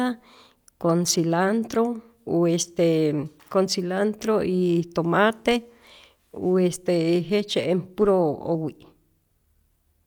con cilantro u este con cilantro y tomate u este jejtzye en puro owi'.